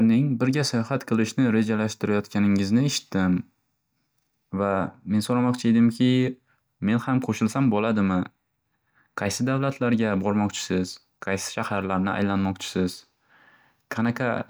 birga sayohat qilishni rejalashtirayotganingizni eshitdim va men so'ramoqchi edimki, men ham qo'shilsam bo'ladimi? Qaysi davlatlarga bormoqchisiz? Qaysi shaharlarni aylanmoqchisiz? Qanaqa